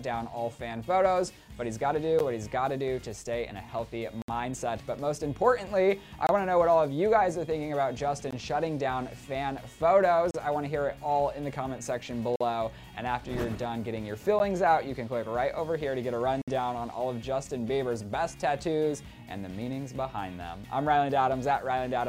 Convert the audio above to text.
down all fan photos, what he's got to do, what he's got to do to stay in a healthy mindset. But most importantly, I want to know what all of you guys are thinking about Justin shutting down fan photos. I want to hear it all in the comment section below. And after you're done getting your feelings out, you can click right over here to get a rundown on all of Justin Bieber's best tattoos and the meanings behind them. I'm Ryland Adams at Ryland Adams